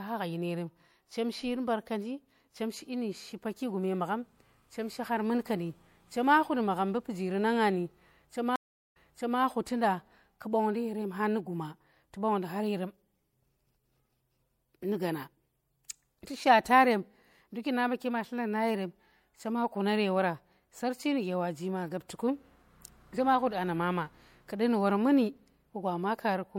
hagha inerem chem shir mbar kandi chem hut magham mbu pijiri nanga ni chema hutinda ti ɓongha guma ndi gana ti shata rem nduki ndi ɗ ɓaki ma tlunar nang chema kunar ye wara sarchi nike waji ma gaptiku chema hut anna mama kuɗi ndi war muni ku gwa makari